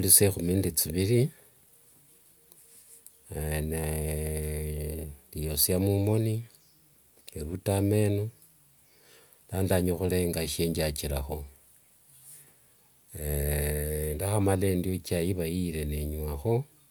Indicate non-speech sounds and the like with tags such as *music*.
isaa ya ekhumi ne thiviri *hesitation* ndeyosia mumoni, nderuta ameno, lano ndenya khulenga eshienjachirakho *hesitation* ndekhamala endio ichai niva niyire nenywakho.